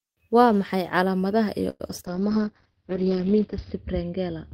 Waa maxay calaamadaha iyo astaamaha curyaaminta Siprengela?